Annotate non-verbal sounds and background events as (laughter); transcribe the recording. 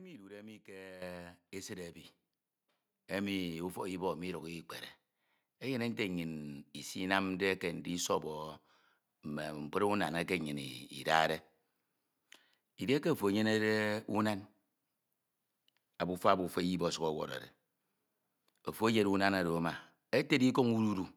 emi idude mi ke (hesitation) eside emi ufọk ibọk midikhọ ikpere. Enyere nte nnyin isnamde iso̱bọ mme mkpo unan eke nnyin idade idieke ofo enyenede unan, abufa abufa iyip ọsuk ọwo̱rọde ofo eted ikọñ udedu